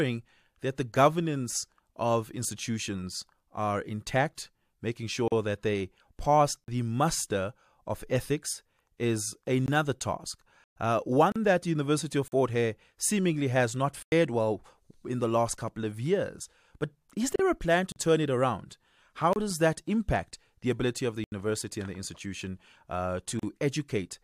that the governance of institutions are intact, making sure that they pass the muster of ethics is another task. Uh, one that the University of Fort Hare seemingly has not fared well in the last couple of years. But is there a plan to turn it around? How does that impact the ability of the university and the institution uh, to educate